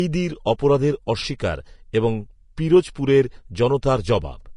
সাঈদীর অপরাধের অস্বীকার এবং পিরোজপুরের জনতার জবাব